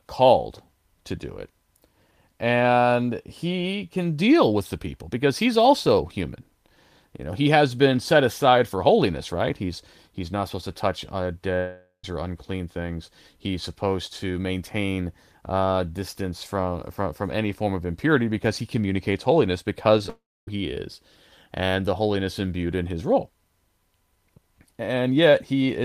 called to do it. And he can deal with the people because he's also human. You know, he has been set aside for holiness, right? He's he's not supposed to touch uh, dead or unclean things. He's supposed to maintain uh, distance from, from from any form of impurity because he communicates holiness because he is and the holiness imbued in his role and yet he